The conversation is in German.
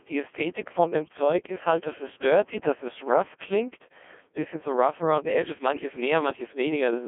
Die Ästhetik von dem Zeug ist halt, dass es dirty, dass es rough klingt. Bisschen so rough around the edges. Manches mehr, manches weniger, das